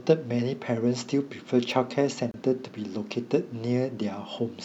noted many parents still prefer childcare centres to be located near their homes